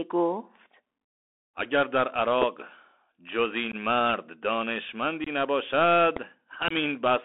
گفت اگر در عراق جز این مرد دانشمندی نباشد همین بس